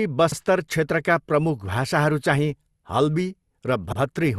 बस्तर क्षेत्रका प्रमुख भाषाहरू चाहिँ हल्बी र भत्री